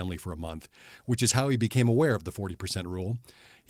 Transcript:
family for a month, which is how he became aware of the 40% rule. He